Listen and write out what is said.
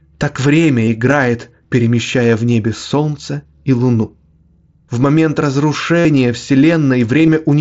так время играет, перемещая в небе солнце и луну. В момент разрушения Вселенной время